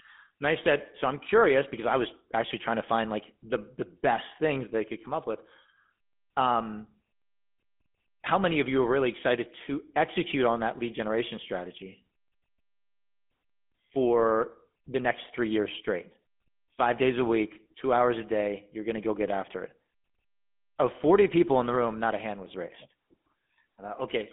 And I said, so I'm curious because I was actually trying to find like the the best things they could come up with. Um, how many of you are really excited to execute on that lead generation strategy for the next three years straight? Five days a week, two hours a day, you're going to go get after it of 40 people in the room, not a hand was raised. I thought, okay,